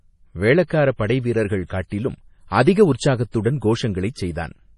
வேளக்காரப் படை வீரர்கள் காட்டிலும் அதிக உற்சாகத்துடன் கோஷங்களைச் செய்தான்.